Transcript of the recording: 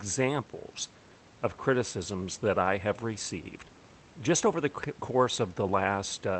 examples of criticisms that I have received just over the course of the last uh,